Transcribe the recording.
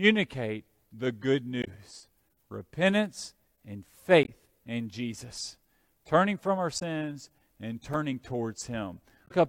communicate the good news repentance and faith in Jesus, turning from our sins and turning towards Him. up